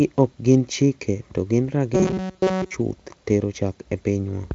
ok gin chike, to gin rageng` makwero chuth tero chak e pinywa.